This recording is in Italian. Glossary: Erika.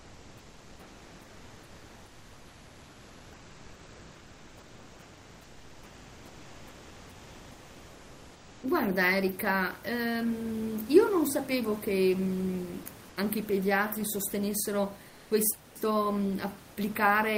Guarda Erika, ehm, io non sapevo che mh, anche i pediatri sostenessero questo mh, applicare